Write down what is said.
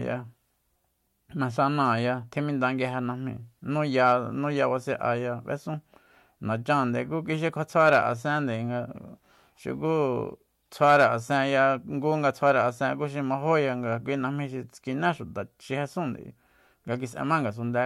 masanáaya tjiminda nguije najmíi nuya- nuya basi'aya b'esun nachande ku kui xi kjuatsjuare asende nga xuku tsjuare asenya ngu nga tsjuare asen ku xi majóya kui najmí xi skine xuta xi jesunde ayi nga kis'ema ngasunde